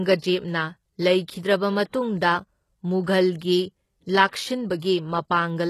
ꯑꯧꯔꯪꯒꯖꯦꯕꯅ ꯂꯩꯈꯤꯗ꯭ꯔꯕ ꯃꯇꯨꯡꯗ ꯃꯨꯘꯜꯒꯤ ꯂꯥꯛꯁꯤꯟꯕꯒꯤ ꯃꯄꯥꯡꯒꯜ